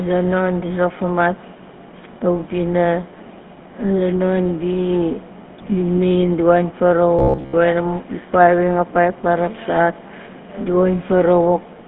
zonon di zofamat a ubina, a zonon di imin di woxin farawauk, di woxin amu paivang a paip ka raksat di woxin farawauk